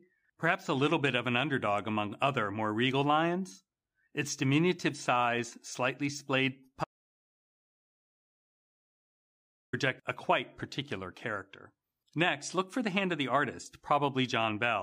perhaps a little bit of an underdog among other more regal lions? Its diminutive size, slightly splayed puppy project a quite particular character. Next, look for the hand of the artist, probably John Bell,